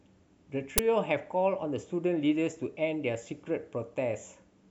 the trio have called on the student leaders to end their street protest